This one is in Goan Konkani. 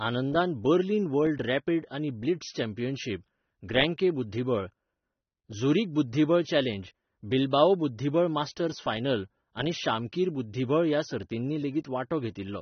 आनंदान बर्लिन वर्ल्ड रॅपिड आनी ब्लिट्झ चॅम्पियनशिप, ग्रेंके बुध्दिबळ, झुरिक बुध्दिबळ चॅलेंज, बिल्बाओ बुध्दिबळ मास्टर्स फायनल, आनी शामकीर बुध्दिबळ ह्या सर्तींनी लेगीत वांटो घेतिल्लो.